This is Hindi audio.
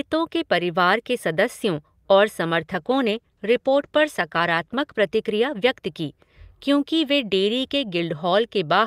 पीड़ितों के परिवार के सदस्यों और समर्थकों ने रिपोर्ट पर सकारात्मक प्रतिक्रिया व्यक्त की, क्योंकि वे डेरी में गिल्डहॉल के